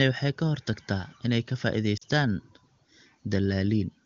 waxay ka hortagtaa inay ka faa'iidaystaan ????dalaaliin.